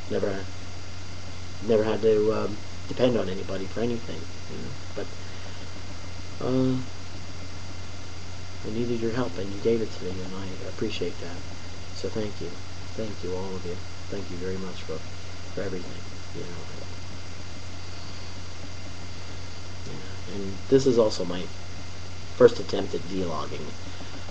never never had to um, depend on anybody for anything, you know. But uh, I needed your help, and you gave it to me, and I appreciate that. So thank you, thank you, all of you thank you very much for, for everything. You know. Yeah. And this is also my first attempt at vlogging,